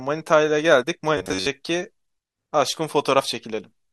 Manita ile geldik. Manita diyecek ki aşkım fotoğraf çekilelim.